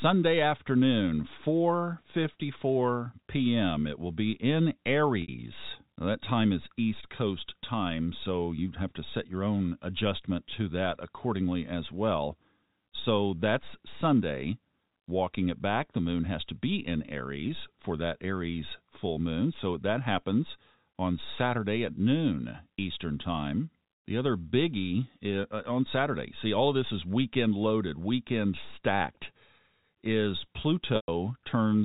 Sunday afternoon, 4:54 p.m. It will be in Aries. Now, that time is East Coast time, so you'd have to set your own adjustment to that accordingly as well. So that's Sunday walking it back, the moon has to be in Aries for that Aries full moon. So that happens on Saturday at noon Eastern Time. The other biggie eh, uh, on Saturday, see, all of this is weekend loaded, weekend stacked, is Pluto turns